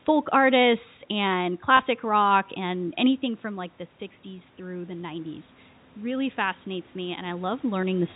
folk artists and classic rock and anything from like the 60s through the 90s really fascinates me and I love learning the